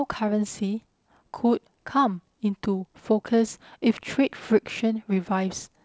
currency could come into focus if trade friction revives